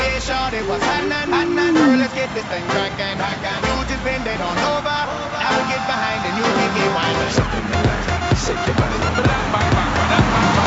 Okay, sure, it was girl, let's get this thing right.